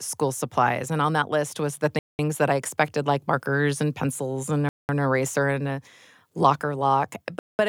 school supplies. And on that list was the things that I expected, like markers and pencils and an eraser and a locker lock. But